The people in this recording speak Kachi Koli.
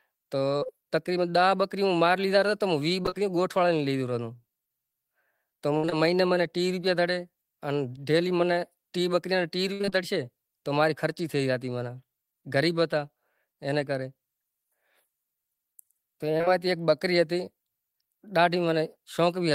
تو تقریباّّ ڈاھ بکریوں مارلی ترن تو ویھ بکریوں گوٹھ وارا نی لئی نو رنو۔ تو معنی مہینے معنی ٹي روپیہ ڈھڑے ان ڈھیلی معنی ٹی روپیہ ڈھڑشے۔ ماری خرچی تھئی جاتی معنی غریب ہتا اینا کرے۔ تو ایما تی ایک بکری ہتی ڈاڈھی معنی شونق بی